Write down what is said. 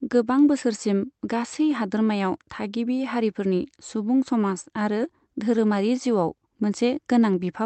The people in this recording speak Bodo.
गोबां बोसोरसिम गासै हादोरमायाव थागिबि हारिफोरनि सुबुं समाज आरो धोरोमारि जिउआव मोनसे गोनां बिफाव